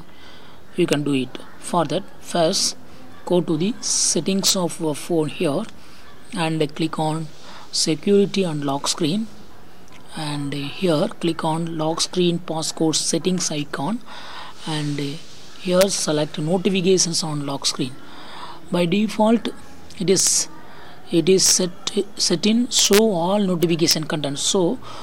you can do it for that first go to the settings of your phone here and click on security and lock screen and here click on lock screen passcode settings icon and here select notifications on lock screen by default it is it is set set in show all notification content so